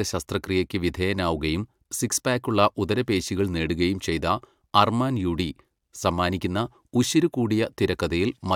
ശസ്ത്രക്രിയയ്ക്ക് വിധേയനാവുകയും സിക്സ് പാക്കുള്ള ഉദരപേശികൾ നേടുകയും ചെയ്ത അർമാന് യൂഡി സമ്മാനിക്കുന്ന 'ഉശിരുകൂടിയ' തിരക്കഥയിൽ